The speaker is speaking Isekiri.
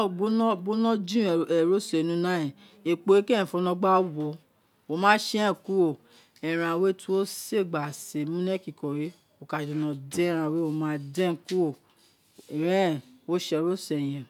bi wo no bi wo no jirin eroso we ni una ren ekpo we kẹrẹn fo, wo wa see eren we kuro, eran we tiwo sē gbase muni ekiko, wo ka jolọ den eran we luo ma den kuro ira eren ovoun rē sē eroso eyen